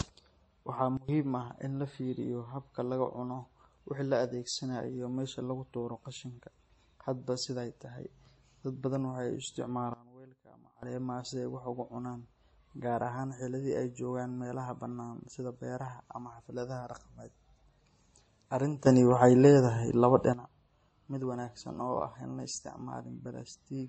waxaa muhiim ah in la fiiriyo habka lagu cuno wixii la adeegsanayo iyo meesha lagu tuuro qashinka hadba sida ay tahay. Dad badan waxay u isticmaalaan welka ama caleemaha si ay wax ugu cunaan, gaar ahaan xilliyada ay joogaan meelaha banaan sida beeraha ama xafladaha dhaqameed. Arrintani waxay leedahay labo dhinac: mid wanaagsan oo ah in aan la isticmaalin balaastik